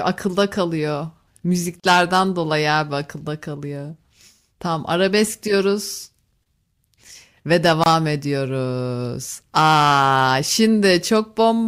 akılda kalıyor. Müziklerden dolayı abi akılda kalıyor. Tamam arabesk diyoruz ve devam ediyoruz. Aa, şimdi çok